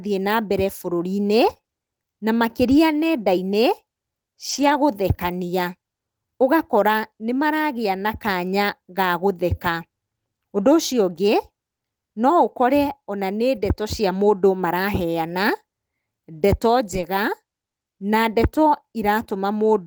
nambere bũrũri-inĩ na makĩria nenda-inĩ, cia gũthekania ũgakora nĩmaragĩa na kanya gagũtheka. Ũndũ ũcio ũngĩ no ũkore ona nĩ ndeto cia mũndũ maraheana, ndeto njega, na ndeto iratũma mũndũ